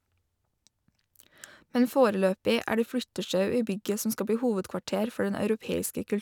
Men foreløpig er det flyttesjau i bygget som skal bli hovedkvarter for den europeiske